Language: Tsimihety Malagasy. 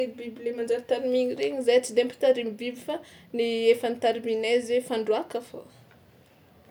biby le manjary tarimigna regny zahay tsy de mpitarimy biby fa ny efa notariminay zay fandroàka fao.